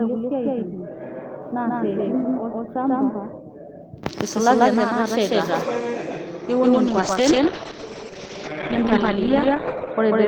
inkulie siaitin naa isiaitin olchamba eisulaki tena kaata eshaita, iun inkuashen, nimpalilia oore peyie